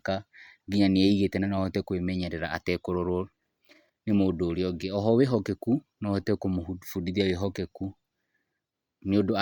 nginya nieigĩte noahote kwĩmenyerera atekũrorwo nĩ mũndũ ũrĩa ũngĩ. Oho wĩhokekũ noũhote kũmũbundithia wĩhokekũ. Nĩundũ